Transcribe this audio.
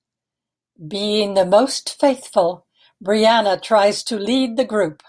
Being the most faithful, Brianna tries to lead the group.